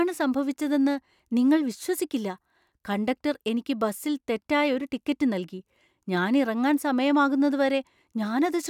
സംഭവിച്ചതെന്ന് നിങ്ങൾ വിശ്വസിക്കില്ല! കണ്ടക്ടർ എനിക്ക് ബസിൽ തെറ്റായ ഒരു ടിക്കറ്റ് നൽകി, ഞാൻ ഇറങ്ങാൻ സമയമാകുന്നതുവരെ ഞാൻ അത്